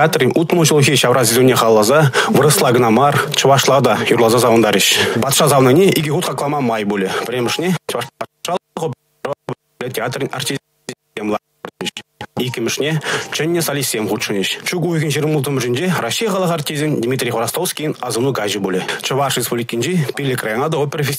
театр утму жылхи шавра зизуне халлаза вырысла гнамар чувашлада юрлаза завындариш батша завныне иги худ хаклама май боле премышне чуваш театрын артист икимишне чөнне салисем хучуниш. Чугу икенчерим ултым жинже Россия халык Дмитрий Хворостовский азыну гажи боле. Чуваш республикинжи Пили краянада опера